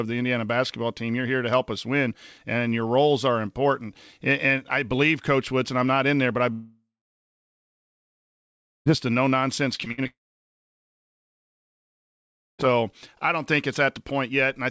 of the Indiana basketball team. You're here to help us win, and your roles are important. And, and I believe Coach Woodson. I'm not in there, but I just a no nonsense communicator, So I don't think it's at the point yet, and I